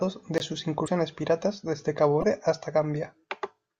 de sus incursiones piratas desde Cabo Verde hasta Gambia.